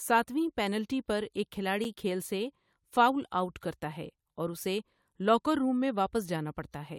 ساتویں پینلٹی پر ایک کھلاڑی کھیل سے 'فاؤل آؤٹ' کرتا ہے، اور اسے لاکر روم میں واپس جانا پڑتا ہے۔